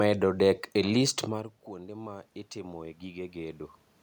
medo deck e list mar kuonde ma itimoe gige gedo